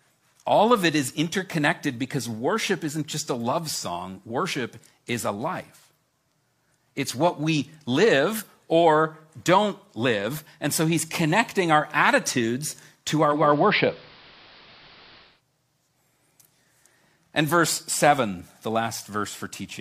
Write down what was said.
All of it is interconnected because worship isn't just a love song, worship is a life. It's what we live or don't live. And so he's connecting our attitudes to our worship. And verse 7, the last verse for teaching,